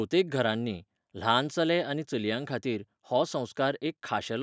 भोवतेक घरांनी, ल्हान चले आनी चलयांखातीर, हो संस्कार एक खाशेलो